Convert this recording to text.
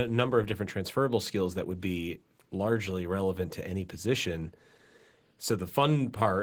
number of different transferable skills that would be largely relevant to any position so the fun part